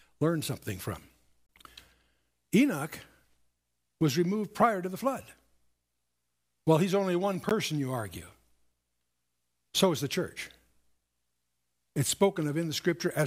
learn something from. Enoch was removed prior to the flood. Well, he's only one person, you argue. So is the church. It's spoken of in the scripture as